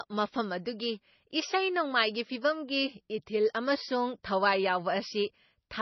ꯃꯐꯝ ꯑꯗꯨꯒꯤ ꯏꯁꯩ ꯅꯣꯡꯃꯥꯏꯒꯤ ꯐꯤꯚꯝꯒꯤ ꯏꯊꯤꯜ ꯑꯃꯁꯨꯡ ꯊꯋꯥꯏ ꯌꯥꯎꯕ ꯑꯁꯤ